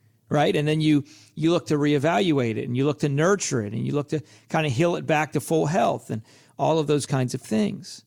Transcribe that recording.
right? And then you you look to reevaluate it and you look to nurture it and you look to kind of heal it back to full health and all of those kinds of things.